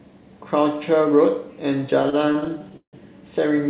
Croucher Road and Jalan Serengam